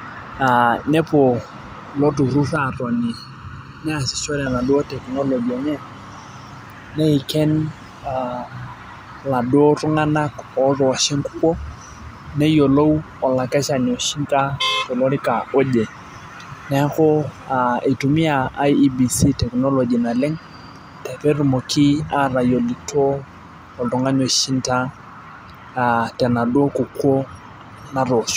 aa nepuo ilo tururur aatoni neesishore enaduoo technology enye, neiken oladuoo tunganak otoosho enkukuo. neyiolou olakeshani oishinda, tolorika oje. neeku itumia IEBC technology naleng peetumoki aatayiolito oltungani oishinda tenaduoo kukuo